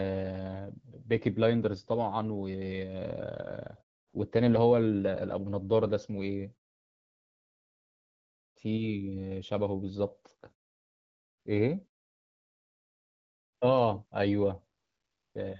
آه بيكي بلايندرز طبعا و آه، والتاني اللي هو ال- الابو نضارة ده اسمه ايه في شبهه بالظبط ايه اه ايوه آه،